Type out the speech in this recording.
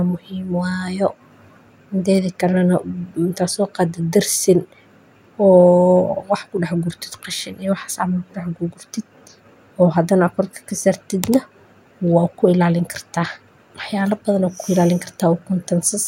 muhiim waayo deedi kallina taaso qaad darsin oo wax ku dax gurtid qashin ee wax saa camal dax gurtid oo hadana kordhka ka saartidna wuu ku ilaalin kartaa. Waxyaalo badan oo ku ilaalin kartaa ukun tan sas